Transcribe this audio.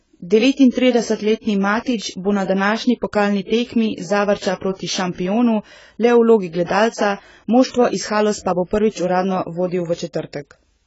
Devetintridesetletni Matić bo na današnji pokalni tekmi Zavrča proti Šampionu le v vlogi gledalca, moštvo iz Haloz pa bo prvič uradno vodil v četrtek.